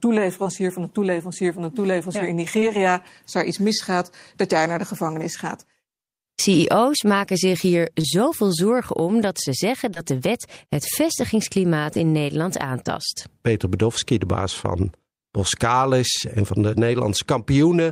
toeleverancier van een toeleverancier van een toeleverancier in Nigeria, als daar iets misgaat, dat jij naar de gevangenis gaat. CEO's maken zich hier zoveel zorgen om dat ze zeggen dat de wet het vestigingsklimaat in Nederland aantast. Peter Bedowski, de baas van Boskalis, een van de Nederlandse kampioenen,